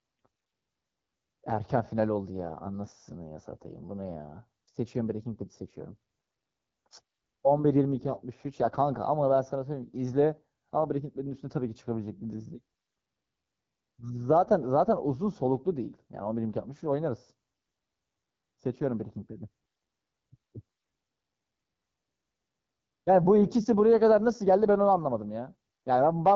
Erken final oldu ya. Anasını ya satayım bunu ya. Seçiyorum Breaking Bad'i seçiyorum. 11 22 63 ya kanka ama ben sana söyleyeyim izle. Ama Breaking Bad'in üstüne tabii ki çıkabilecek bir dizi. Zaten zaten uzun soluklu değil. Yani 11 22 63 oynarız. Seçiyorum Breaking Bad'i. Yani bu ikisi buraya kadar nasıl geldi ben onu anlamadım ya. Yani ben, ben